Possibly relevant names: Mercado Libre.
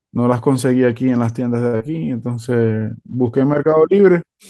no las conseguí aquí en las tiendas de aquí, entonces busqué en Mercado Libre.